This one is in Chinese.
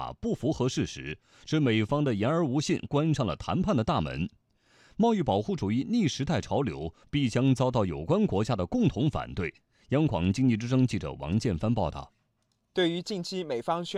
法不符合事实，是美方的言而无信关上了谈判的大门。贸易保护主义逆时代潮流，必将遭到有关国家的共同反对。”央广经济之声记者王建帆报道。对于近期美方宣